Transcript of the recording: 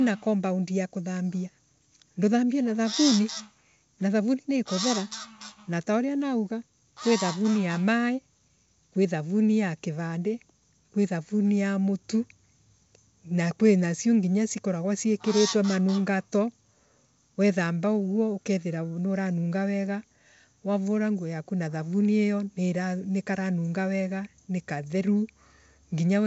wina compund ya kuthambua ndutha mbie na thamuni. Na thavuni ya maii. kwi thavuni ya mutu na kwinacio nginyo cikoragwa ciikiritwe manungato. wethamba uguo ukegua nuuranunga wega. Wavura nguo yaku na thavuni iyoni karanunga wega. ni katheru nginya we